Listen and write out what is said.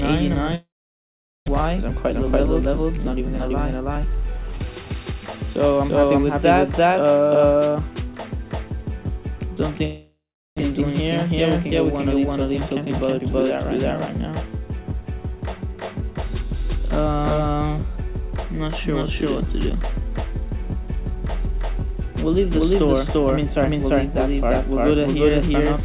89. I'm not because I'm quite low level. not even gonna lie so I'm happy with that uh, don't think anything here yeah we can get one elite token can't be bothered to do that right now uh, I'm not sure what to do we'll leave the store I mean sorry we'll leave that part we'll go to here front